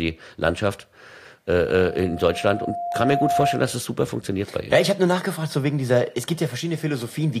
Comedy-Landschaft äh, äh, in Deutschland und kann mir gut vorstellen, dass es das super funktioniert bei ihr. Ja, ich habe nur nachgefragt, so wegen dieser, es gibt ja verschiedene Philosophien, wie